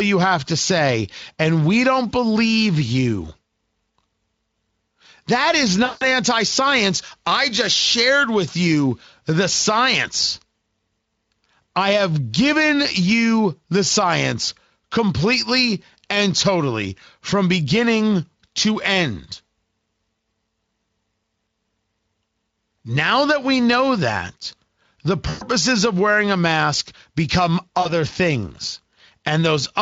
you have to say, and we don't believe you. That is not anti science. I just shared with you the science. I have given you the science completely and totally from beginning to end. Now that we know that, the purposes of wearing a mask become other things. And those